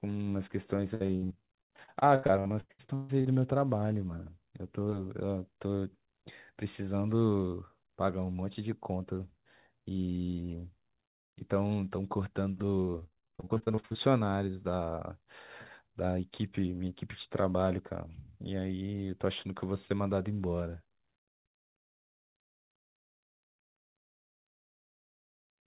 com umas questões aí. Ah, cara, umas questões aí do meu trabalho, mano. Eu tô, eu tô precisando pagar um monte de conta e então estão cortando, estão cortando funcionários da da equipe, minha equipe de trabalho, cara. E aí eu tô achando que eu vou ser mandado embora.